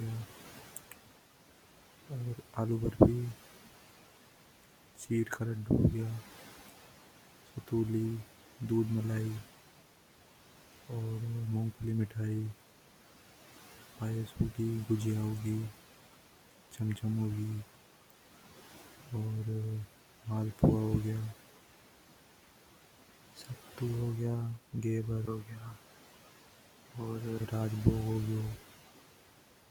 गया और आलू बर्फी का लड्डू हो गया। सतोली दूध मलाई और मूंगफली मिठाई होगी गुजिया होगी चमचम होगी और मालपुआ हो गया सत्तू हो गया देवर हो गया और राजभोग हो गयो।